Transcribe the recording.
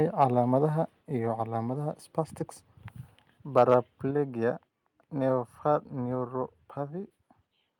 calaamadaha iyo calaamadaha spastic paraplegia neuropathy